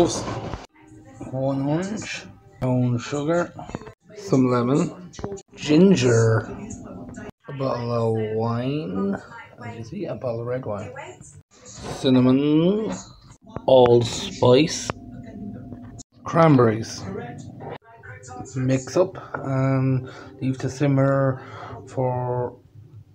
one orange, one sugar, some lemon, ginger, a bottle of wine. you see, a bottle of red wine, cinnamon allspice, cranberries. Mix up and leave to simmer for